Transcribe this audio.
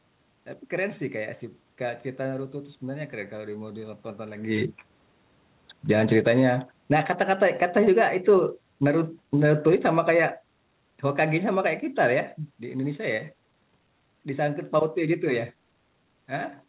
tapi keren sih kayak si kayak cerita Naruto tuh sebenarnya keren kalau di mau ditonton lagi jalan ceritanya. Nah, kata-kata kata juga itu Naruto, Naruto ini sama kayak Hokage sama kayak kita ya di Indonesia ya. Disangkut pautnya gitu ya. Hah?